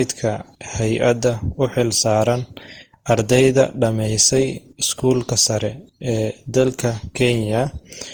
ka hayada u xil saaran ardeyda dhameysay skuulka sare ee dalka kenya